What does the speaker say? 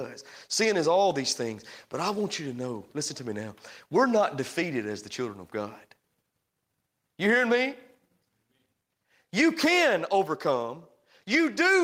does. Sin is all these things, but I want you to know listen to me now. We're not defeated as the children of God. You hearing me? You can overcome. You do